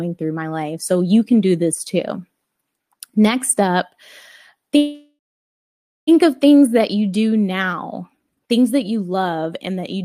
through my life. So you can do this too. Next up, think of things that you do now things that you love and that you